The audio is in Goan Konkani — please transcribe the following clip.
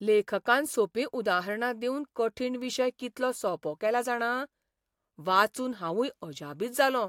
लेखकान सोपीं उदाहरणां दिवन कठीण विशय कितलो सोंपो केला जाणा, वाचून हांवूय अजापीत जालों.